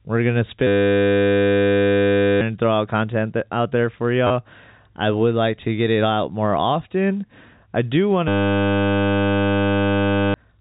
we're gonna spitball trying to throw out content th- out there for y'all. I would like to get it out more often. I do want